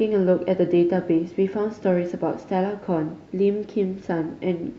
a look at database we found stories about Stella Kon Lim Kim San and